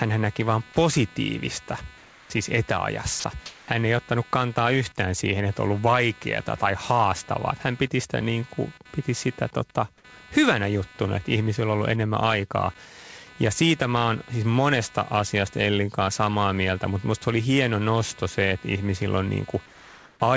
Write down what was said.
hän näki vain positiivista – siis etäajassa. Hän ei ottanut kantaa yhtään siihen, että on ollut vaikeaa tai haastavaa. Hän piti sitä, niin kuin, piti sitä tota, hyvänä juttuna, että ihmisillä on ollut enemmän aikaa. Ja siitä mä oon siis monesta asiasta Ellinkaan samaa mieltä, mutta musta oli hieno nosto se, että ihmisillä on niin kuin